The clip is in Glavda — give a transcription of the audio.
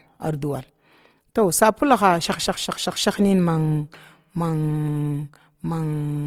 sabulaha shakh shakh nina man man